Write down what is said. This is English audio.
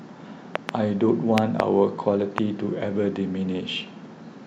I don't want our quality to ever diminish